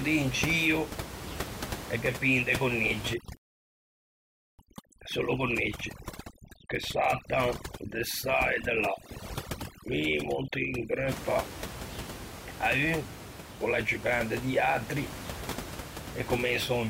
d'in gio e gh'é pin de coniggi, solo coniggi, che satan de sà e de là; mi monto in gròppa à un che o l'é ciù grande di atri e comenso un